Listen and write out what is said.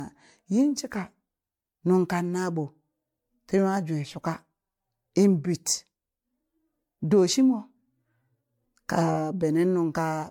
yin shika nung kan naɓo ti nwa jwe shuka in bit do shimo ka benen nungka